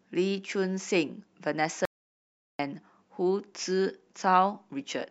Lee Choon Seng Vanessa and Hu Tsu Tau Richard